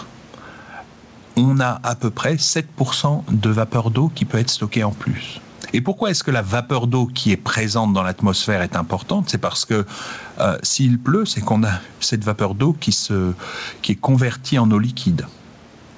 on a à peu près 7% de vapeur d'eau qui peut être stockée en plus. Et pourquoi est-ce que la vapeur d'eau qui est présente dans l'atmosphère est importante C'est parce que euh, s'il pleut, c'est qu'on a cette vapeur d'eau qui, qui est convertie en eau liquide